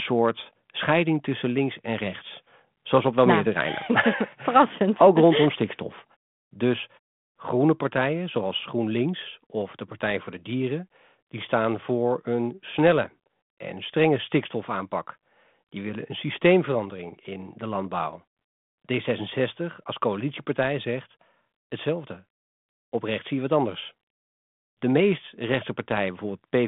soort scheiding tussen links en rechts. Zoals op wel meer terreinen. Verrassend. Ook rondom stikstof. Dus Groene partijen, zoals GroenLinks of de Partij voor de Dieren, die staan voor een snelle en strenge stikstofaanpak. Die willen een systeemverandering in de landbouw. D66 als coalitiepartij zegt hetzelfde. Oprecht zie je het anders. De meest rechtse partijen, bijvoorbeeld